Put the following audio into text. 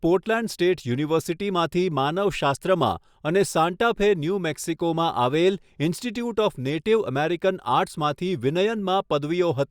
Portland State યુનિવર્સિટીમાંથી માનવશાસ્ત્રમાં અને સાન્ટા ફે, ન્યૂ મેક્સિકોમાં આવેલ ઈન્સ્ટિટ્યૂટ ઑફ નેટિવ અમેરિકન આર્ટસમાંથી વિનયનમાં પદવીઓ